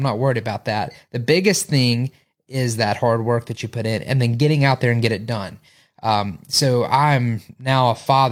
not worried about that. The biggest thing is that hard work that you put in and then getting out there and get it done. Um, so I'm now a father.